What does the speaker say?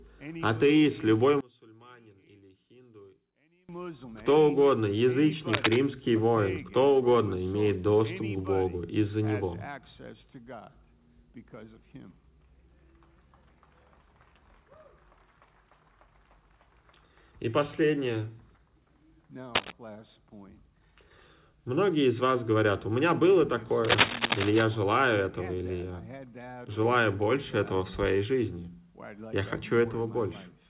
атеист, любой мусульманин или хинду, кто угодно, язычник, римский воин, кто угодно имеет доступ к Богу из-за него. И последнее. Многие из вас говорят, у меня было такое, или я желаю этого, или я желаю больше этого в своей жизни. Я хочу этого больше.